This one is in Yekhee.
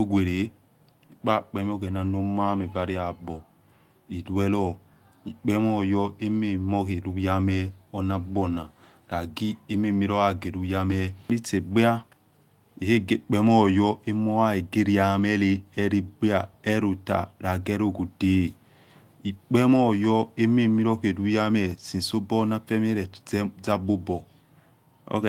khiowere okpakpemho oghena no mameh vare agbor eruelor ekpemilihu emamoheluyame wornagborna, lagi etse biah ekpemor yor emoyahe geriamele eolegbiah, elota, elekhua, lagelokhode, ekpe moyo emami lokhelu, ame since natfeme ezogbor oboh,